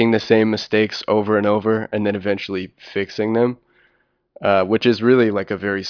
the same mistakes over and over and then eventually fixing them uh, which is really like a very